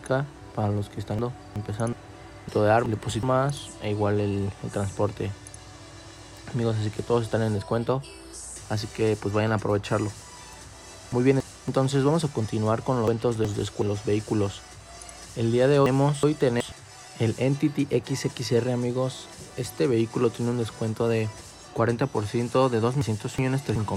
para los que están empezando, el depósito de armas e igual el transporte. Amigos, así que todos están en descuento, así que pues vayan a aprovecharlo. Muy bien, entonces vamos a continuar con los descuentos de los vehículos. El día de hoy tenemos el Entity XXR amigos. Este vehículo tiene un descuento de 40% de 2.305.000